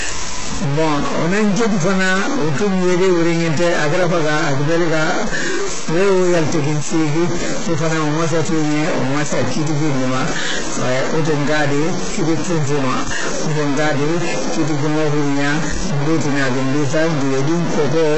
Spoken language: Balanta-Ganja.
Boŋ unan jéti fana, utúm wédi uriŋinte a girafa ga, a gibeli ga. Wee wi uyalti ginsiigi, we fana win wosa fana win wosa fiiñe, ggíti giinde, utin gaadi, ggíti gfúmfuma, utin gaadi ggít gima húrin yaa, mbóotina a gimbiiŧa ngi wédin ggoggo.